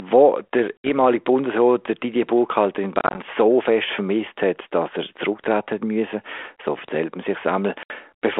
wo der ehemalige Bundesrat, Didier Burkhalter in Bern, so fest vermisst hat, dass er zurücktreten musste. So erzählt man sich einmal. Bevor